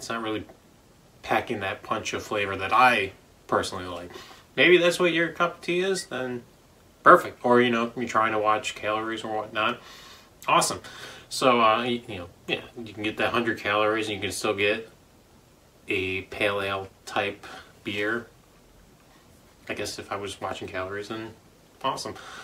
it's not really packing that punch of flavor that I personally like maybe that's what your cup of tea is, then perfect. Or, you know, you're trying to watch calories or whatnot. Awesome. So, uh, you, you know, yeah, you can get that 100 calories and you can still get a pale ale type beer. I guess if I was watching calories, then awesome.